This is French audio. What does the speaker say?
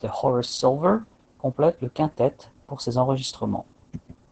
Horace Silver complète le quintet pour ces enregistrements.